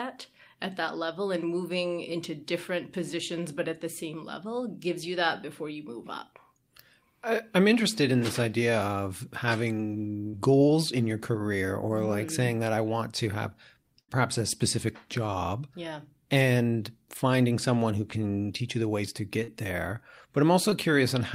set at that level and moving into different positions but at the same level gives you that before you move up. I, am interested in this idea of having goals in your career or like mm-hmm. saying that I want to have perhaps a specific job. Yeah. And finding someone who can teach you the ways to get there. But I'm also curious on